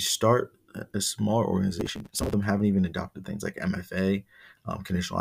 start a small organization, some of them haven't even adopted things like MFA, um, conditional